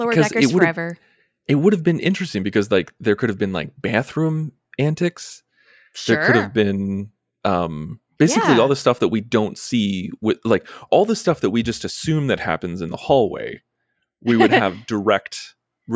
Lower deckers forever it would have been interesting because like there could have been like bathroom antics. Sure. There could have been um basically yeah. all the stuff that we don't see with like all the stuff that we just assume that happens in the hallway. We would have direct